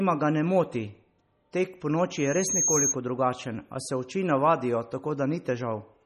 ga ne moti: "Tek ponoči je res nekoliko drugačen, a se oči navadijo, tako da ni težav.